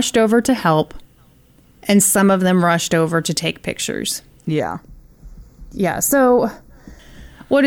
rushed over to help, and some of them rushed over to take pictures. Yeah. Yeah. So, what